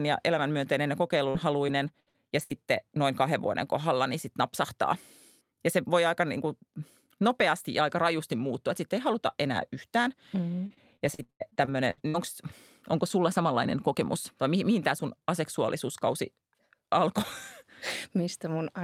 ja elämänmyönteinen ja kokeilun haluinen ja sitten noin kahden vuoden kohdalla niin sitten napsahtaa. Ja se voi aika niin kuin nopeasti ja aika rajusti muuttua, että sitten ei haluta enää yhtään. Mm-hmm. Ja sitten tämmöinen, niin onks, onko sulla samanlainen kokemus, tai mihin, mihin tämä sun aseksuaalisuuskausi alkoi? Mistä mun